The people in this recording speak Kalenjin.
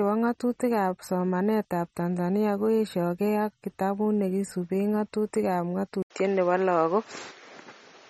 chebo ng'atutik ab somaneetab Tanzania koyeshakee ak kitabut nekisubeen ng'atutik ak ngatutyet nebo lakook